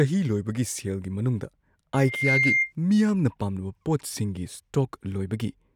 ꯆꯍꯤ ꯂꯣꯏꯕꯒꯤ ꯁꯦꯜꯒꯤ ꯃꯅꯨꯡꯗ ꯑꯥꯏꯀꯤꯌꯥꯒꯤ ꯃꯤꯌꯥꯝꯅ ꯄꯥꯝꯅꯕ ꯄꯣꯠꯁꯤꯡꯒꯤ ꯁ꯭ꯇꯣꯛ ꯂꯣꯏꯕꯒꯤ